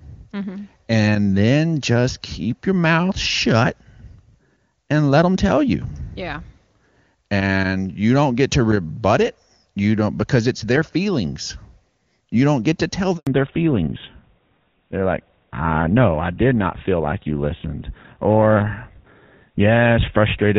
Mm-hmm. And then just keep your mouth shut and let them tell you. Yeah. And you don't get to rebut it. You don't because it's their feelings. You don't get to tell them their feelings. They're like, I know I did not feel like you listened. Or, as frustrated